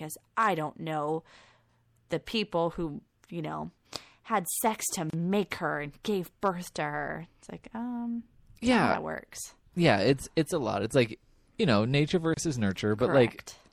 because I don't know the people who, you know, had sex to make her and gave birth to her. It's like, um Yeah that works. Yeah, it's it's a lot. It's like, you know, nature versus nurture, but Correct. like